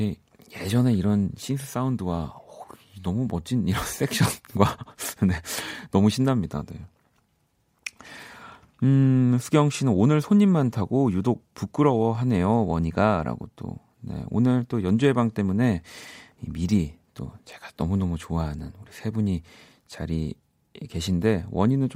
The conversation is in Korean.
이렇게 예전에 이런 신스 사운드와 너무 멋진 이런 섹션과 네, 너무 신납니다. 네. 음, 수경 씨는 오늘 손님 많다고 유독 부끄러워하네요, 원희가라고 또. 네, 오늘 또 연주 예방 때문에 미리 또 제가 너무너무 좋아하는 우리 세 분이 자리 에 계신데 원희는 좀